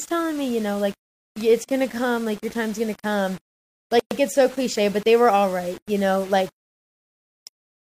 telling me, you know, like, it's going to come, like, your time's going to come like it's so cliche, but they were all right, you know, like